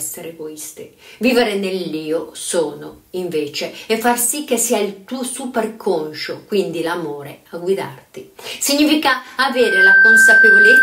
essere egoisti. Vivere nell'io sono invece e far sì che sia il tuo superconscio, quindi l'amore, a guidarti. Significa avere la consapevolezza